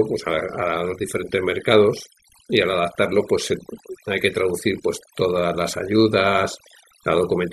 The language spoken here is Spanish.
pues, a, a los diferentes mercados y al adaptarlo pues se- hay que traducir pues todas las ayudas, la